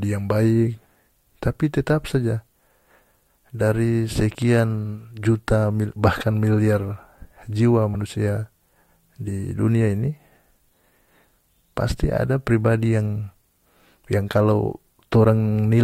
yang baik tapi tetap saja dari sekian jutaan bahkan miliar jiwa manusia di dunia ini pasti ada pribadi yang yang kalau torang